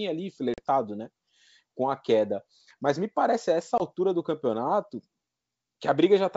ali flertado, né? com a queda. Mas me parece a essa altura do campeonato que a briga já está